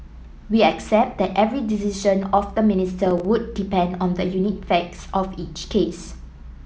we accept that every decision of the Minister would depend on the unique facts of each case